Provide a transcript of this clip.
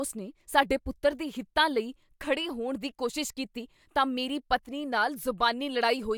ਉਸਨੇ ਸਾਡੇ ਪੁੱਤਰ ਦੇ ਹਿੱਤਾਂ ਲਈ ਖੜ੍ਹੇ ਹੋਣ ਦੀ ਕੋਸ਼ਿਸ਼ ਕੀਤੀ ਤਾਂ ਮੇਰੀ ਪਤਨੀ ਨਾਲ ਜ਼ੁਬਾਨੀ ਲੜਾਈ ਹੋਈ।